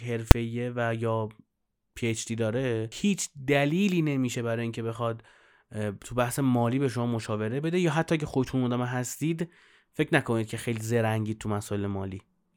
حرفه و یا PhD داره هیچ دلیلی نمیشه برای اینکه بخواد تو بحث مالی به شما مشاوره بده یا حتی که خودتون مدام هستید فکر نکنید که خیلی زرنگید تو مسائل مالی